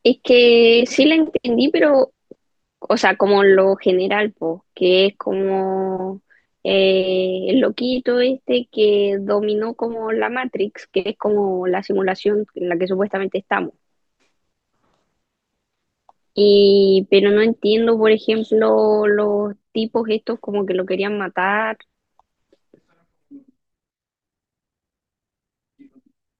es que sí la entendí, pero, o sea, como lo general, pues, que es como eh, el loquito este que dominó como la Matrix, que es como la simulación en la que supuestamente estamos. Y, pero no entiendo, por ejemplo, los tipos estos como que lo querían matar.